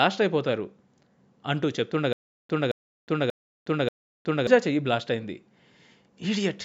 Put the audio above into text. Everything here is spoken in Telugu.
బ్లాస్ట్ అయిపోతారు అంటూ చెప్తుండగానే రోజా చెయ్యి బ్లాస్ట్ అయింది ఈడియట్